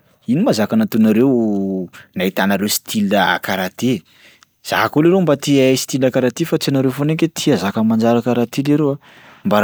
ino moa zaka nataonareo nahitanareo style akaraha ty? Za koa leroa mba te hahay style karaha ty fa tsy anareo foana nge tia zaka manjary karaha ty leroa. Mbarao